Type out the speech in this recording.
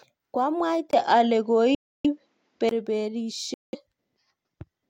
koamwaite ale koiberberisio